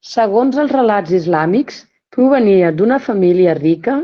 Segons els relats islàmics provenia d'una família rica